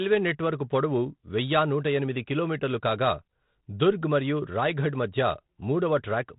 railway network పొడవు వెయ్యా నూట ఎనిమిది కిలోమీటర్లు కాగా, దుర్గ్ మరియు రాయ్గఢ్ మధ్య మూడవ ట్రాక్